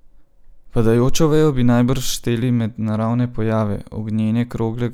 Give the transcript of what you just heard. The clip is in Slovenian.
Padajočo vejo bi najbrž šteli med naravne pojave, ognjene krogle